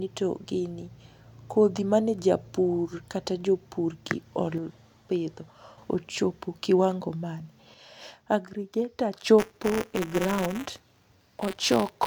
ni to gini kodhi mane japur kata jopur gi opidho ochopo kiwango mane. agrigator chopo e ground, ochoko